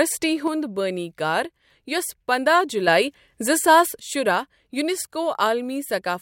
ہُنٛد بٲنی کار یۄسہٕ پنداہ جولائی زٕ ساس شُراہ یونیسکو عالمی ثقافتی